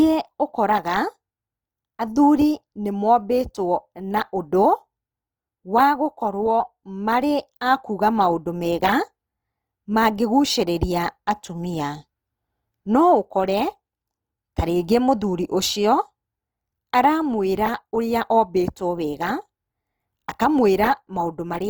ũkoraga athuri nĩ mombĩtwo na ũndũ wa gũkorwo marĩ a kuga maũndũ mega ma ngĩgucĩrĩria atumia. No ũkore ta rĩngĩ mũthuri ũcio aramwĩra ũria ũmbĩtwo wega, akamwĩra maũndũ marĩa